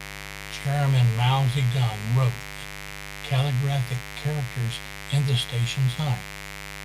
Chairman Mao Zedong wrote the calligraphic characters in the station sign.